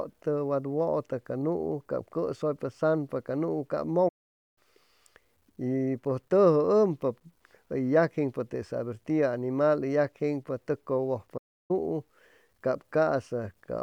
wutu wat wuta ca nu'u cab cusuypa yac jejpa tesauro aber tiu animal tuc cuwejpa nu'u cab casa ca